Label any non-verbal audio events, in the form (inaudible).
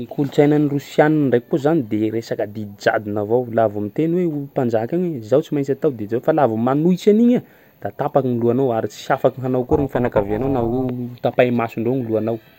kolon-tsaina ny Rosiana ndreky koa zany de resaka didy jadona avao la vao miteny hoe (hesitation) mpanjaka igny zao tsy maintsy atao fa lavo manohitsy aniny iha da tapaky ny lohanao ary tsy afaky hanao akory ny fianakavinao na (hesitation) hotapay imasondro lohanao